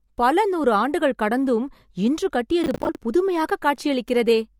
பல நூறு ஆண்டுகள் கடந்தும், இன்று கட்டியது போல் புதுமையாக காட்சியளிக்கிறதே